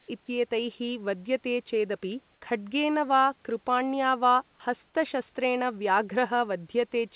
इत्येतैः वद्यते चेदपि, खड्गेन वा कृपाण्या वा हस्तशस्त्रेण व्याघ्रः वध्यते